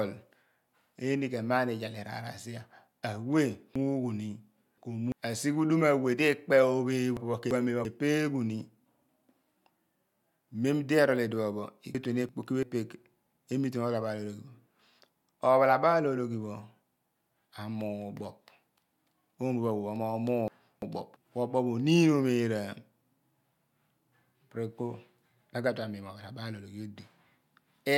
eni ke maani iyal irear asia awe ko mughu ni asi gbudum awe di ikpe opheghu ameen mo opo pho ke pe ghu ni mem di erol idi pho pho ikpoki etue ni epegh emitiom ophalabal ologhi? Ophalabal ologhi pho amuboph omo pho awe pho amogh muboph ku oboph oniin omeraam piri ku na ka tue amiin mo ophalabal ologhi odi